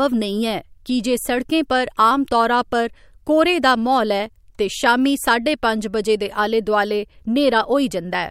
नेईं ऐ की जे सड़कें पर आम तौरा उप्पर कोह्‌रे दा म्हौल ऐ ते शामीं साढे पंज बजे दे आले दुआले न्हेरा होई जंदा